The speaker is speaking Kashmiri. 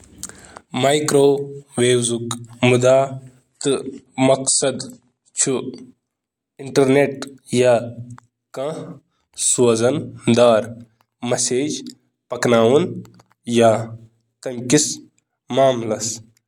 تم چِھ مواصلات، ریڈیو فلکیات، ریموٹ سینسنگ، ریڈارس منٛز استعمال یوان کرنہٕ، تہٕ یقیناً، یمن ہنٛد حرارتی اطلاق کہ وجہ سۭتۍ، تم چِھ رنٛنس